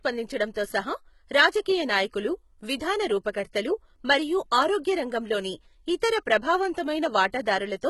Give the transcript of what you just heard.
ప్రతిస్పందించడంతో సహా రాజకీయ నాయకులు, విధాన రూపకర్తలు మరియు ఆరోగ్య రంగంలోని ఇతర ప్రభావవంతమైన వాటాదారులతో